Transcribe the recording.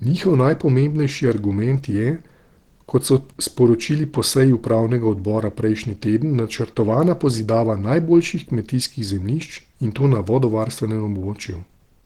Njihov najpomembnejši argument je, kot so sporočili po seji upravnega odbora prejšnji teden, načrtovana pozidava najboljših kmetijskih zemljišč, in to na vodovarstvenem območju.